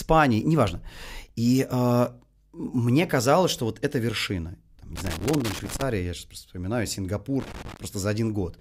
Испании, неважно. И э, мне казалось, что вот эта вершина. Там, не знаю, Лондон, Швейцария, я сейчас просто вспоминаю, Сингапур просто за один год.